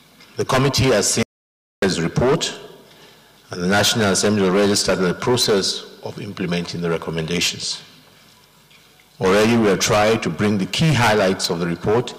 The committee has since its report, and the National Assembly already started the process of implementing the recommendations. Already we have tried to bring the key highlights of the report